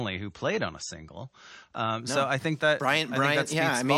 who played on a single. Um, no. So I think that Brian, I Brian, that yeah, I mean,